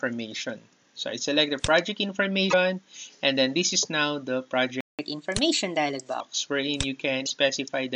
information. So I select the project information and then this is now the project information dialog box wherein you can specify the